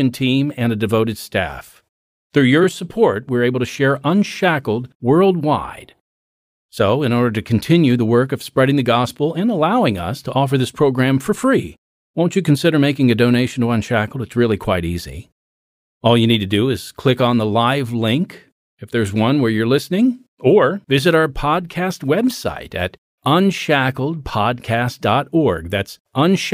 team, and a devoted staff. Through your support, we're able to share Unshackled worldwide. So, in order to continue the work of spreading the gospel and allowing us to offer this program for free, won't you consider making a donation to Unshackled? It's really quite easy. All you need to do is click on the live link if there's one where you're listening, or visit our podcast website at unshackledpodcast.org. That's